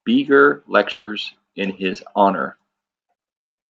"Beeger lectures" in his honour.